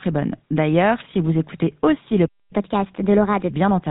très bonne. D'ailleurs, si vous écoutez aussi le podcast de Laura de Bien dans ta